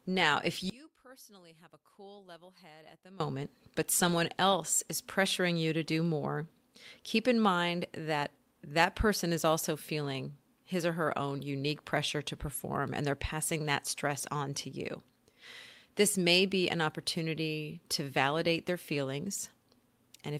Now, if you personally have a cool, level head at the moment, but someone else is pressuring you to do more, keep in mind that that person is also feeling his or her own unique pressure to perform, and they're passing that stress on to you. This may be an opportunity to validate their feelings. And if